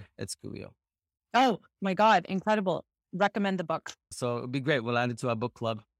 at Schoolio. Oh my God. Incredible. Recommend the book. So it'd be great. We'll add it to our book club.